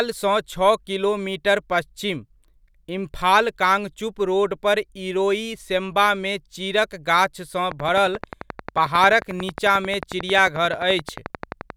छओ किलोमीटर पच्छिम, इम्फाल कांगचुप रोड पर इरोइसेम्बामे चीरक गाछसँ भरल पहाड़क नीचाँमे चिड़ियाघर अछि।